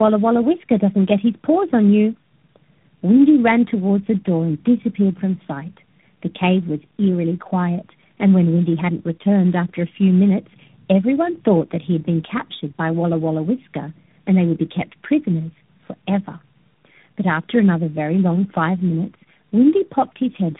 Walla Walla Whisker doesn't get his paws on you. Windy ran towards the door and disappeared from sight. The cave was eerily quiet, and when Windy hadn't returned after a few minutes, everyone thought that he had been captured by Walla Walla Whisker and they would be kept prisoners forever. But after another very long five minutes, Windy popped his head